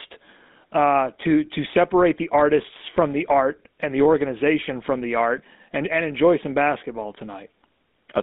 uh, to to separate the artists from the art and the organization from the art and, and enjoy some basketball tonight. I